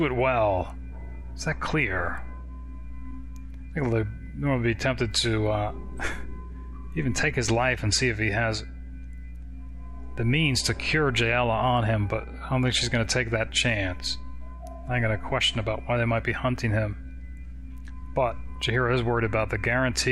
it well. Is that clear? I think I'll, normally will be tempted to uh, even take his life and see if he has the means to cure Jaella on him, but I don't think she's going to take that chance. I'm going to question about why they might be hunting him. But Jaheira is worried about the guarantee.